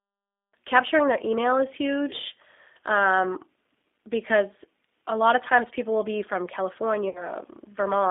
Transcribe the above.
Capturing their email is huge um, because a lot of times people will be from California, Vermont,